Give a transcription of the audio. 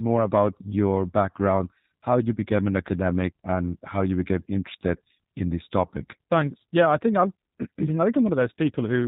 more about your background, how you became an academic, and how you became interested in this topic. Thanks. Yeah, I think I'm. I think I'm one of those people who